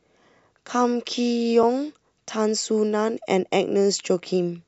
Kam Kee Yong Tan Soo Nan and Agnes Joaquim